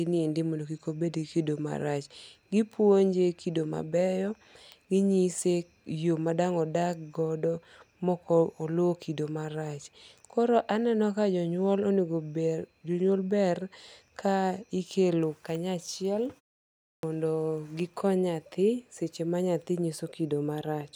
endi mondo kik obed gi kido marach. Gipuonje kido mabeyo. Ginyise yo ma dang' odag godo mok oluwo kido marach. Koro aneno ka jonyuol ber ka ikelo kanyachiel mondo gikony nyathi seche ma nyathi nyiso kido marach.